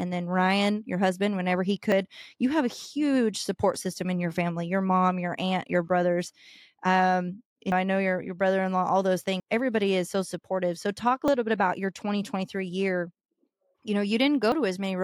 and then Ryan your husband whenever he could you have a huge support system in your family your mom your aunt your brothers um, you I know your your brother-in-law all those things everybody is so supportive so talk a little bit about your 2023 year you know you didn't go to as many